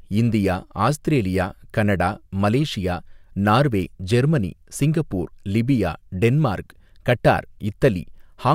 India Australia Canada Malaysia Norway Germany Singapore Libya Denmark Qatar Italy